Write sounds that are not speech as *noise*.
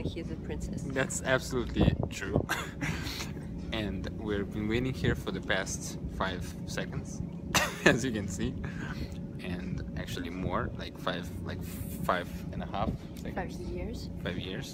he's a princess. That's absolutely true. *laughs* and we've been waiting here for the past five seconds *laughs* as you can see and actually more like five like five and a half seconds. five years five years